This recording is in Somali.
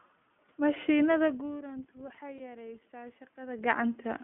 Mashiinnada gurantu waxay yareeyaan shaqada gacanta.